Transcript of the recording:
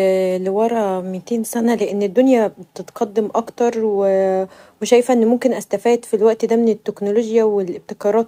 لورا ميتين سنه ؛ لان الدنيا بتتقدم اكتر و وشايفه ان ممكن استفاد في الوقت دا من التكنولوجيا و الابتكارات